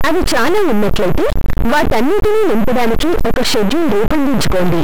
అవి చాలా ఉన్నట్లయితే, వాటన్నిటినీ నింపడానికి ఒక షెడ్యూల్ రూపొందించుకోండి.